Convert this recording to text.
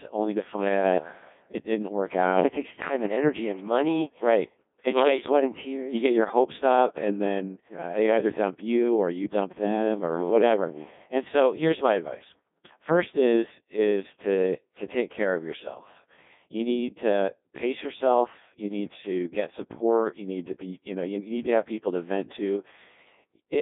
only to find yeah. that it didn't work out. And it takes time and energy and money. Right. And blood, you get, sweat, and tears. You get your hopes up, and then right. they either dump you or you dump them or Ooh. whatever. And so here's my advice. First is is to to take care of yourself. You need to pace yourself. You need to get support. You need to be, you know, you need to have people to vent to it